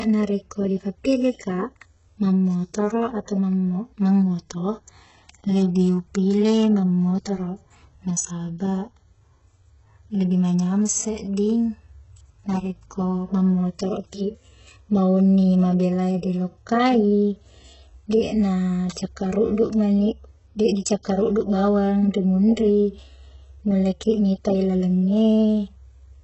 narekko dipappilihkaq, mammotoroq ato mam- mangngoto, lebi upile mammotoroq. Nasabaq, lebi manyameng sedding. Narekko mammotoroqkiq, mauni mabela e dilokkai, deqna cakkarudduqmaniq- deq dicakkarudduq bawang ri munri, mullekiq mitai laleng e,